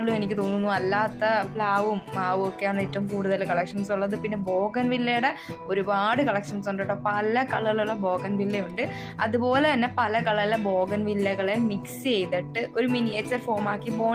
എനിക്ക് തോന്നുന്നു അല്ലാത്ത പ്ലാവും മാവും ഒക്കെയാണ് ഏറ്റവും കൂടുതൽ കളക്ഷൻസ് ഉള്ളത് പിന്നെ ബോഗൻ വില്ലയുടെ ഒരുപാട് കളക്ഷൻസ് ഉണ്ട് കേട്ടോ പല കളറിലുള്ള ബോഗൻ വില്ലയുണ്ട് അതുപോലെ തന്നെ പല കളറിലെ ബോഗൻ വില്ലകളെ മിക്സ് ചെയ്തിട്ട് ഒരു മിനിയേച്ചർ ഫോമാക്കി